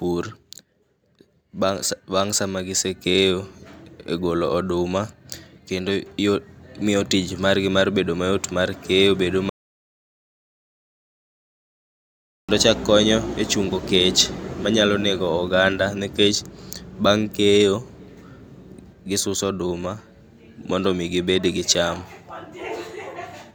bang' saa bang' sama gi keyo egolo oduma. Kendo yo miyo tijgi margi mar bedo mayot mar kenyo bedo ma.......Kendo chak konyo echungo kech manyalo nego oganda nikech bang' keyo gisuso oduma mondo mi gibed gicham.